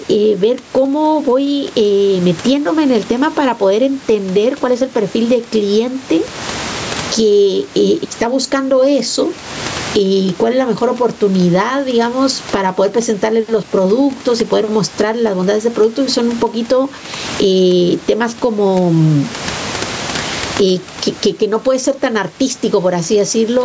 eh, ver cómo voy eh, metiéndome en el tema para poder entender cuál es el perfil de cliente que eh, está buscando eso, y cuál es la mejor oportunidad, digamos, para poder presentarle los productos y poder mostrar las bondades del producto, que son un poquito eh, temas como mm, eh, que, que- que no puede ser tan artístico, por así decirlo,